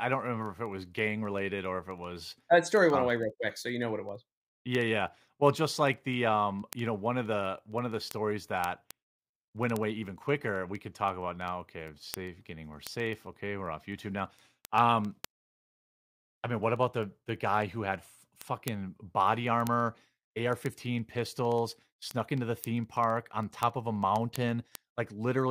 I don't remember if it was gang related or if it was. That story went um, away real quick, so you know what it was. Yeah, yeah. Well, just like the um, you know, one of the one of the stories that went away even quicker. We could talk about now. Okay, I'm safe, getting we're safe. Okay, we're off YouTube now. Um, I mean, what about the the guy who had f- fucking body armor, AR-15 pistols, snuck into the theme park on top of a mountain, like literally